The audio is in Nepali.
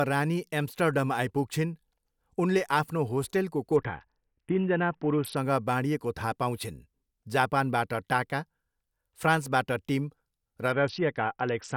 रानी एम्स्टर्डम आइपुग्छिन् उनले आफ्नो होस्टेलको कोठा तिनजना पुरुषसँग बाँडिएको थाहा पाउँछिन्, जापानबाट टाका, फ्रान्सबाट टिम र रसियाका ओलेक्सान्डर।